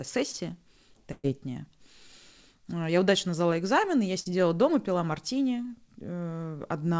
сессия, это летняя. А, я удачно сдала экзамен, и я сидела дома, пила мартини э, одна.